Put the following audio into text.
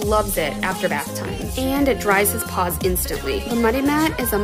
loves it after bath time and it dries his paws instantly. The muddy mat is a